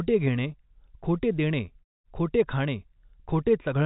खोटे घेणे, खोटे देणे, खोटे खाणे, खोटे